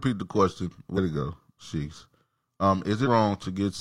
the question. Where to go, Sheiks? Um, is wrong to get